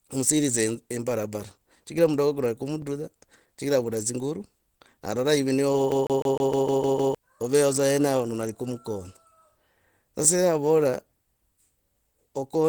omusiridze imbarabara mudoga kura. kumtuza chigira avura dzinguru arora ive eveho dza awenaho onyela kumkonya. sasa eye avora okenye